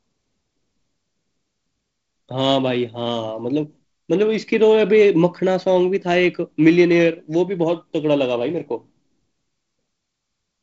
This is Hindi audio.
हाँ भाई हाँ मतलब मतलब इसकी तो अभी मखना सॉन्ग भी था एक मिलियनेयर वो भी बहुत तगड़ा लगा भाई मेरे को